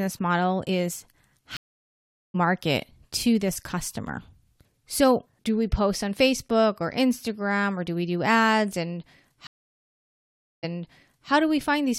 model is how market to this customer? So, do we post on Facebook or Instagram or do we do ads? And how do we find these